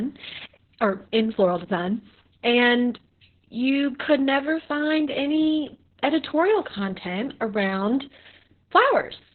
or in floral design, and you could never find any editorial content around flowers,